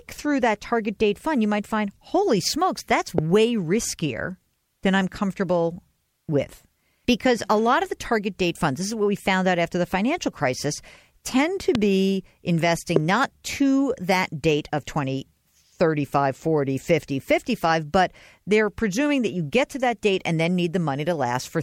through that target date fund, you might find, holy smokes, that's way riskier than I'm comfortable with. Because a lot of the target date funds, this is what we found out after the financial crisis, tend to be investing not to that date of 20 35, 40, 50, 55, but they're presuming that you get to that date and then need the money to last for